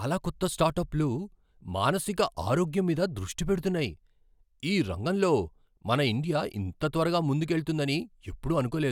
చాలా కొత్త స్టార్టప్లు మానసిక ఆరోగ్యం మీద దృష్టి పెడుతున్నాయి! ఈ రంగంలో మన ఇండియా ఇంత త్వరగా ముందుకెళ్తుందని ఎప్పుడూ అనుకోలేదు.